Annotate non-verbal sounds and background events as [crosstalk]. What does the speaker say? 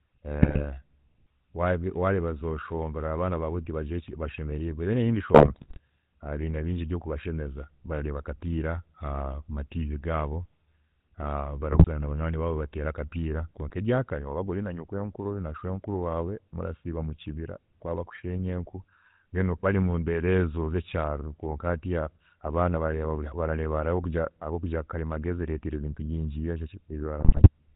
wareeba ezo shonga orareeba abaana kubashemeriirwe, then eyindi nshonga abaana beine ebirabashemeza nka Tv zaabo barareeba akapiira barabugana banywaani baabo bateere akapiira, kwonka ebya kare bakaba babaga [hesitation] bari naba shwenkuru baabo, ba nyokwenkuru baabo bari kuhinga, kushenya enku mbwenu bari mumbeera zekyaaro kwonka hati habwokuba karimagezi ereetire ebintu bingi tibaramanya ebyekyaaro.